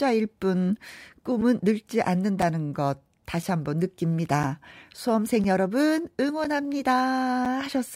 숫자일 뿐, 꿈은 늙지 않는다는 것. 다시 한번 느낍니다. 수험생 여러분, 응원합니다. 하셨어요.